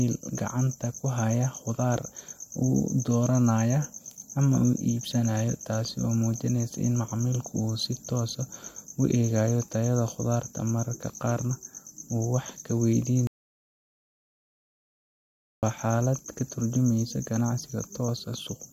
gacanta ku haya khudrad uu dooranayo ama iibsanayo. Taasi waxay muujinaysaa in macaamilka uu si toos ah u eegayo tayada khudradda, mararka qaarna uu wax ka weydiinayo Waa xaalad ka tarjumeysa ganacsi toos ah oo suuq